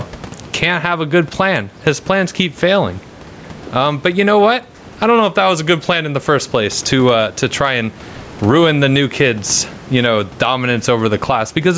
can't have a good plan. His plans keep failing. Um, but you know what? I don't know if that was a good plan in the first place to uh, to try and ruin the new kids, you know, dominance over the class because